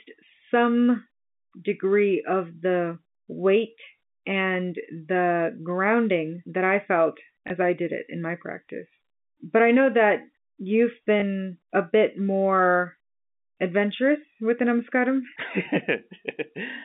some degree of the weight and the grounding that I felt as I did it in my practice. But I know that you've been a bit more adventurous with the Namaskaram.